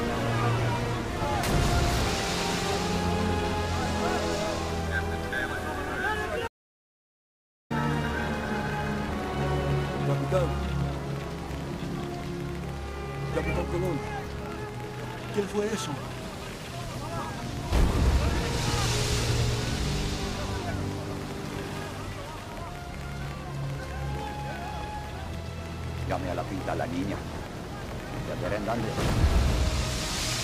Capitán. ¿Quién fue eso? Llame a la pinta a la niña. Que aprendan de...